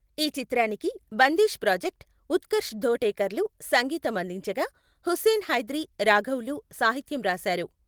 ఈ చిత్రానికి బందీష్ ప్రాజెక్ట్, ఉత్కర్ష్ ధోటేకర్లు సంగీతం అందించగా, హుస్సేన్ హైద్రీ, రాఘవ్లు సాహిత్యం రాశారు.